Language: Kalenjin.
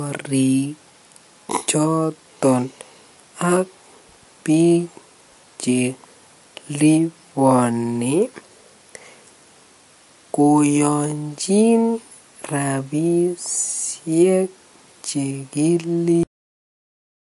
kori choton ak biik cheliboni koyonchin rabishek chekiliboni